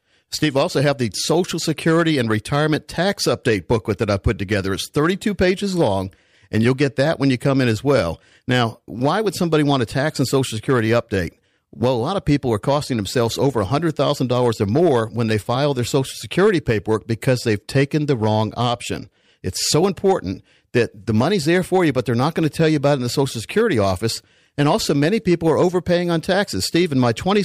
Steve, also have the Social Security and Retirement Tax Update booklet that I put together. It's 32 pages long, and you'll get that when you come in as well. Now, why would somebody want a tax and Social Security update? Well, a lot of people are costing themselves over $100,000 or more when they file their Social Security paperwork because they've taken the wrong option. It's so important that the money's there for you, but they're not going to tell you about it in the Social Security office. And also, many people are overpaying on taxes. Steve, in my 26